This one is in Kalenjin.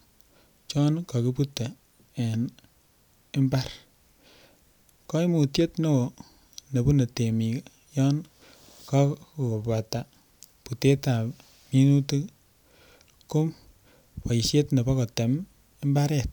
chon kakibutei en imbar, kaimutiet ne oo nebune temik yon kakobata butetab minutik ii, ko boisiet nebo kotem imbaret